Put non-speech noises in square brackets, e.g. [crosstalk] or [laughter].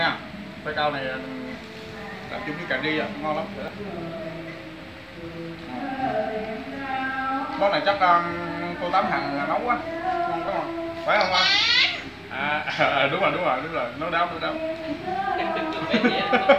khoai cao này làm chung với cà ri à, ngon lắm thử món à. này chắc um, cô tám hằng nấu quá ngon quá ngon phải không anh à, [laughs] à, đúng rồi đúng rồi đúng rồi nấu đáo nấu đáo. [laughs]